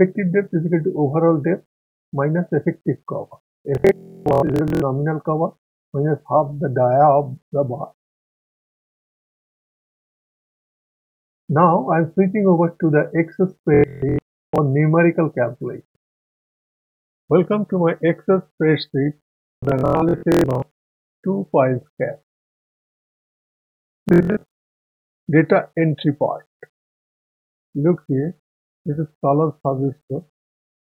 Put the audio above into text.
Effective depth is equal to overall depth minus effective cover. Effective cover is equal to nominal cover minus half the dia of the bar. Now I am switching over to the Excel spreadsheet for numerical calculation. Welcome to my Excel spreadsheet for the analysis of 2 piles cap. This is data entry part. Look here, this is color service code.